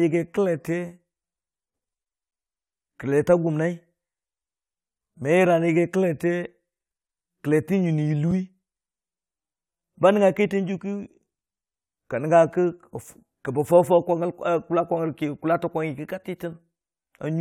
yagi kəllete kəlleta gʊmnai, me yəra rə yagi kəllete kəlletə nən nyui ni yʊllo we, ba nəngnga kaitnag jiyʊ ki kə bə faʊwe faʊwe kʊla kwang grə ki kʊlatə kwangngi ki kə ka tiitəng a